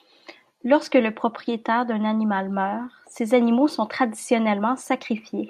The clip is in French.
Lorsque le propriétaire d'un animal meurt, ses animaux sont traditionnellement sacrifiés.